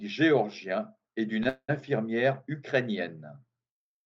géorgien et d'une infirmière ukrainienne.